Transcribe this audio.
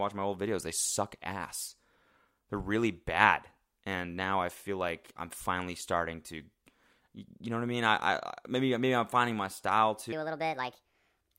watch my old videos; they suck ass. They're really bad. And now I feel like I'm finally starting to, you know what I mean? I, I maybe maybe I'm finding my style too a little bit, like